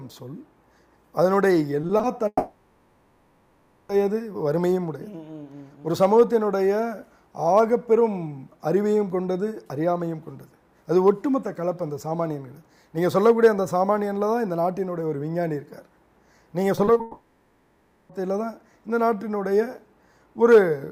எனும் சொல் அதனுடைய எல்லா உடையது வறுமையும் உடையது ஒரு சமூகத்தினுடைய ஆகப்பெரும் அறிவையும் கொண்டது அறியாமையும் கொண்டது அது ஒட்டுமொத்த கலப்பு அந்த சாமானியன்கள் நீங்கள் சொல்லக்கூடிய அந்த சாமானியனில் தான் இந்த நாட்டினுடைய ஒரு விஞ்ஞானி இருக்கார் நீங்கள் சொல்லக்கூடிய வார்த்தையில் தான் இந்த நாட்டினுடைய ஒரு